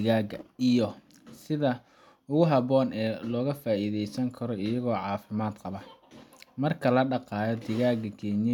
digaaga iyo sida ugu haboon oo looga faideysan karo iyago cafimaad qabo, marka ladaqaayo digaaga kienyeji